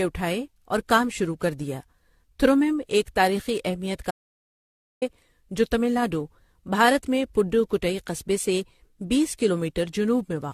اٹھاے اور کام شروع کر دیا تھرومیم ایک تاریخی اہمیت کا جو تمل ناڈو، بھارت میں پڈوکوٹئی قصبے سے بیس کلومیٹر جنوب میں